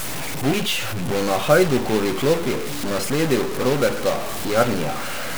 Vučević bo na Hajdukovi klopi nasledil Roberta Jarnija.